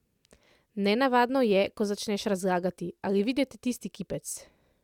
Nenavadno je, ko začneš razlagati: 'Ali vidite tisti kipec?